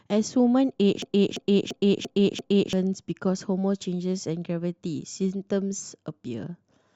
as woman age weakens because of hormonal changes and gravity symptoms appear